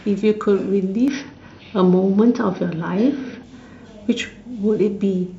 if you could relive a moment of your life which would it be